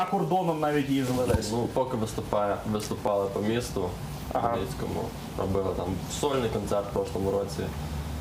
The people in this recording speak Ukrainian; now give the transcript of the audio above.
кордоном кордоном навіть їздили десь? Ну, поки виступає, виступали по місту ага. Хмельницькому, робили там сольний концерт в прошлому році.